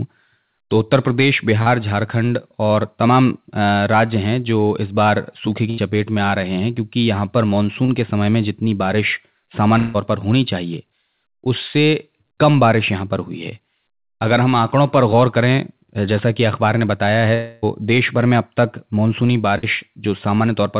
तो उत्तर प्रदेश बिहार झारखंड और तमाम राज्य हैं जो इस बार सूखे की चपेट में आ रहे हैं क्योंकि यहाँ पर मानसून के समय में जितनी बारिश सामान्य तौर पर होनी चाहिए उससे कम बारिश यहाँ पर हुई है अगर हम आंकड़ों पर गौर करें जैसा कि अखबार ने बताया है तो देश भर में अब तक मानसूनी बारिश जो सामान्य तौर पर